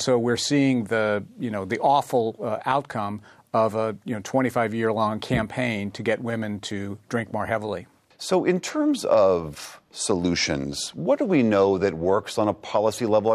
so we're seeing the, you know, the awful uh, outcome of a, you know, 25 year long campaign to get women to drink more heavily. So in terms of solutions, what do we know that works on a policy level? I